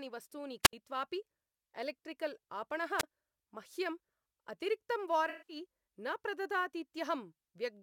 वस्तूनि क्रीत्वापि, एलेक्ट्रिकल् आपणः मह्यम् अतिरिक्तं वारण्टी न प्रददातीत्यहं